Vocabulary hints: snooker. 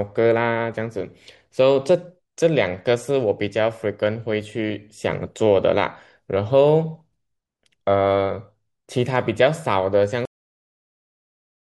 snooker 啦，这样子。所以这这两个是我比较 frequent 会去想做的啦。然后呃，其他比较少的，像